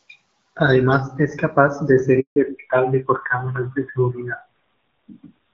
Además es capaz de ser indetectable por cámaras de seguridad.